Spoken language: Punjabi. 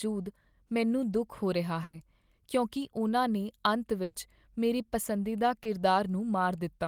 ਮੈਨੂੰ ਦੁੱਖ ਹੋ ਰਿਹਾ ਹੈ ਕਿਉਂਕਿ ਉਨ੍ਹਾਂ ਨੇ ਅੰਤ ਵਿੱਚ ਮੇਰੇ ਪਸੰਦੀਦਾ ਕਿਰਦਾਰ ਨੂੰ ਮਾਰ ਦਿੱਤਾ।